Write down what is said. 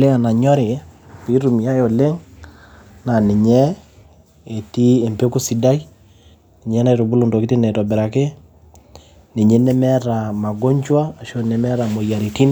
nanyori pee eitumiyai oleng naa ninye etii empeku sidai, ninye naitubulu ntokitin aitobiraki, ninye nemeeta magonjwa ashu nemeeta moyiaritin